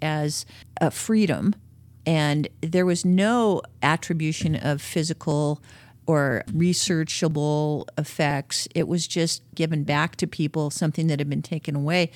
as a uh, freedom and there was no attribution of physical or researchable effects. It was just given back to people, something that had been taken away.